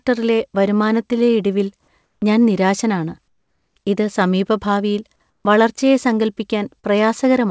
ക്വാർട്ടറിലെ വരുമാനത്തിലെ ഇടിവിൽ ഞാൻ നിരാശനാണ്, ഇത് സമീപഭാവിയിൽ വളർച്ചയെ സങ്കൽപ്പിക്കാൻ പ്രയാസകരമാക്കുന്നു.